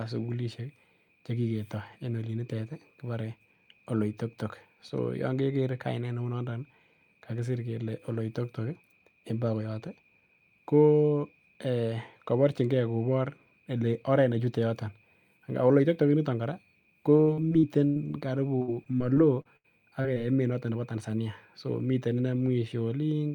sugulisiek che kiketoi en olinitet, kibore Oleitok tok. So yon keger kainet neu nondon kakisir kele Oleitoktok, en bakoyot ko ee kaborchinge kobor kole oret ne chute yoton. Oleitoktok initon kora komiten karipu maloo ak emet noto bo Tanzania. Somiten inei mwisho oliin